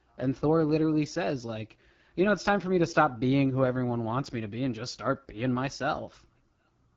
and Thor literally says like, you know, it's time for me to stop being who everyone wants me to be and just start being myself.